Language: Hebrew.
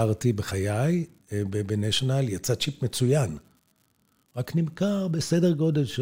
בחיי בניישנל, יצא צ'יפ מצוין. רק נמכר בסדר גודל